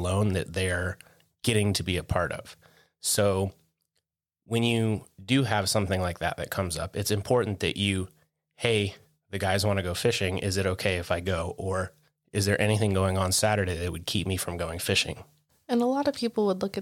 alone that they're getting to be a part of. So when you do have something like that that comes up, it's important that you, hey, the guys want to go fishing. Is it okay if I go? Or is there anything going on Saturday that would keep me from going fishing? And a lot of people would look